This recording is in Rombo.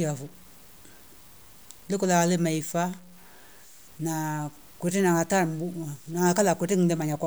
Vekola lemaifa na kwete na hatambungwa na kala kwete mja manyakana